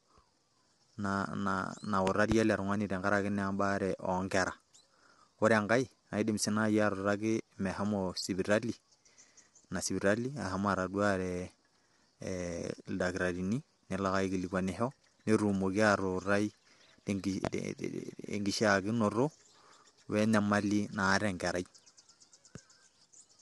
nautarie ele tungani tenkarki naa ebaare, oonkera, ore enake kaidim sii naaji atuutaki mehomo sipitali, ina sipitali ashomo ataoduare ildkitarini nelo aikilikunanisho, netumoki atuutai tenkishaakinoto we nyamali naata enkerai.